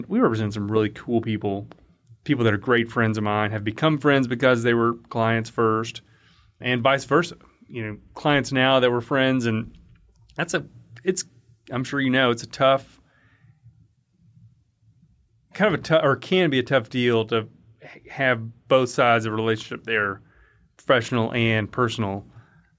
we represent some really cool people, people that are great friends of mine, have become friends because they were clients first, and vice versa. You know, clients now that were friends, and that's a it's I'm sure you know it's a tough, kind of a tough, or can be a tough deal to have both sides of a relationship there, professional and personal.